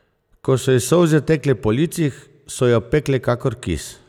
Ko so ji solze tekle po licih, so jo pekle kakor kis.